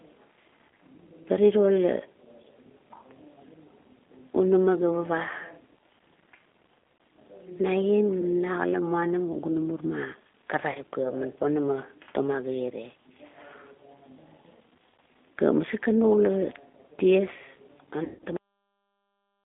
Pa rirola unamagapara, naian nagala muanam gunamur ma karap gaman ponama toma gaire, gamaset kan oula tie onim toma